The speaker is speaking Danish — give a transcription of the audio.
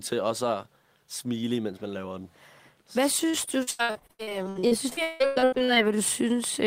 til også at smile, mens man laver den. Hvad synes du så? Øh, jeg synes, vi har fået et godt billede af, hvad du synes,